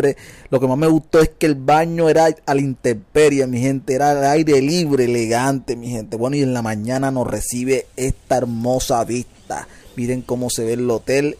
Lo que más me gustó es que el baño era a la intemperie, mi gente. Era al aire libre, elegante, mi gente. Bueno, y en la mañana nos recibe esta hermosa vista. Miren cómo se ve el hotel